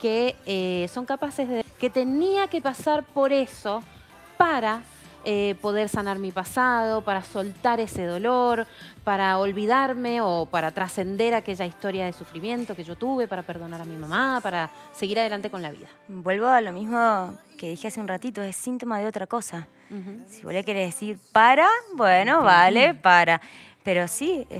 que eh, son capaces de que tenía que pasar por eso para eh, poder sanar mi pasado, para soltar ese dolor, para olvidarme o para trascender aquella historia de sufrimiento que yo tuve, para perdonar a mi mamá, para seguir adelante con la vida. Vuelvo a lo mismo que dije hace un ratito, es síntoma de otra cosa. Si vos le querés decir para, bueno, vale, para pero sí, es